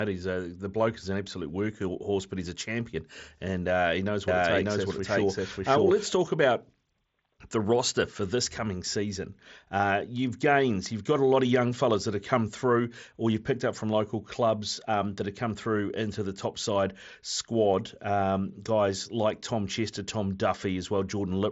He's a, the bloke is an absolute workhorse, but he's a champion, and uh, he knows what it takes. That's for sure. Uh, well, let's talk about the roster for this coming season. Uh, you've gains, you've got a lot of young fellas that have come through, or you've picked up from local clubs um, that have come through into the top side squad. Um, guys like Tom Chester, Tom Duffy, as well, Jordan Lip,